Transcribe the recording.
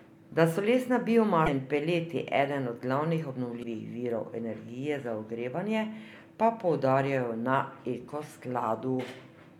Da so lesna biomasa in peleti eden od glavnih obnovljivih virov energije za ogrevanje, pa poudarjajo na Eko skladu.